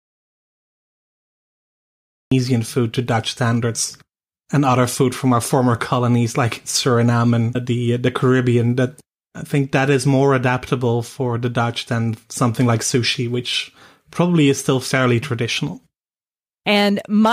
indonesian food to dutch standards and other food from our former colonies like suriname and the the caribbean that i think that is more adaptable for the dutch than something like sushi which probably is still fairly traditional and my